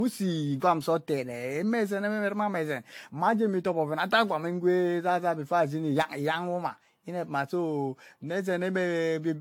buõsy iee gwam sot denee mee nnwee mme nweeme ẽzen Mma ageme idop oven, etea sot gwami Ngwee zaza iyang wuma inep mma inepma so nne ezene me be obie